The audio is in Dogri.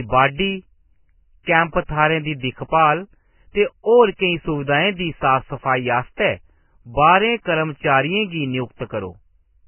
बाढी, कैंप थाह्‌रें दी दिक्ख भाल ते होर केईं सुविधाएं दी साफ सफाई आस्तै बारें कर्मचारियें गी नयुक्त करो।